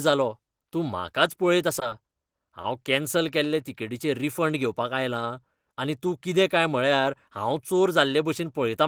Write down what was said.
जालो, तूं म्हाकाच पळयत आसा. हांव कॅन्सल केल्ले तिकेटीचे रिफंड घेवपाक आयलां, आनी तूं कितें काय म्हळ्यार हांव चोर जाल्लेभाशेन पळयता